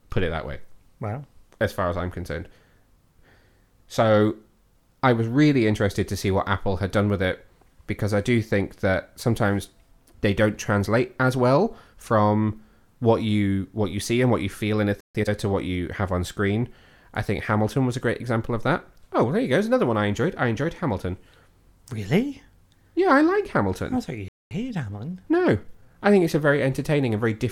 Put it that way. Well, As far as I'm concerned. So, I was really interested to see what Apple had done with it because I do think that sometimes they don't translate as well from what you what you see and what you feel in a theater to what you have on screen. I think Hamilton was a great example of that. Oh, there you go. There's another one I enjoyed. I enjoyed Hamilton. Really? Yeah, I like Hamilton. I thought you hated Hamilton. No. I think it's a very entertaining and very different